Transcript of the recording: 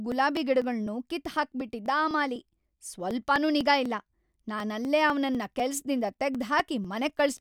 ಗುಲಾಬಿ ಗಿಡಗಳ್ನೂ ಕಿತ್ತ್ ಹಾಕ್ಬಿಟಿದ್ದ ಆ ಮಾಲಿ, ಸ್ವಲ್ಪನೂ ನಿಗಾ ಇಲ್ಲ.. ನಾನಲ್ಲೇ ಅವ್ನನ್ನ ಕೆಲ್ಸ್‌ದಿಂದ ತೆಗ್ದ್‌ಹಾಕಿ ಮನೆಗ್‌ ಕಳ್ಸ್‌ಬಿಟ್ಟೆ.